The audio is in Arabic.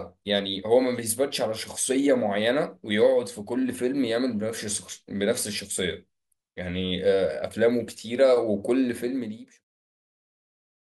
يعني هو ما بيثبتش على شخصيه معينه ويقعد في كل فيلم يعمل بنفس الشخص- بنفس الشخصيه يعني آه، افلامه كتيره وكل فيلم ليه بشخصيه